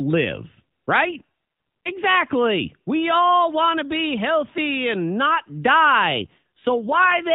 live, right? Exactly. We all want to be healthy and not die. So why they